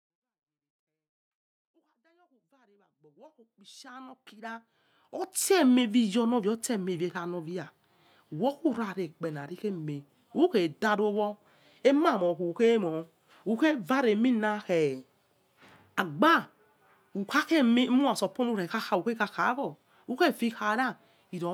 and jumayere te ukhadayokweonewagbo okpisha nokia otse wemevisor norvie otse eme vie engmaie bato khurarekp enoiriemeh ra ukhe derowo ema khukhemo unchastene enarinakhe agba khemara supose mire khakh u khekhakhawor wanefeel khara